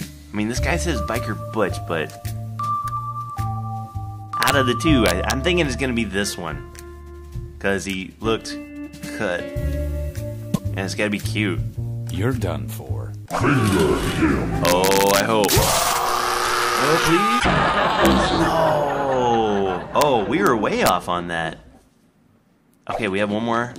I mean, this guy says biker butch, but out of the two, I, am thinking it's gonna be this one. Cause he looked cut. And it's gotta be cute. You're done for. Oh, I hope. Oh, please? No. Oh, we were way off on that. Okay, we have one more.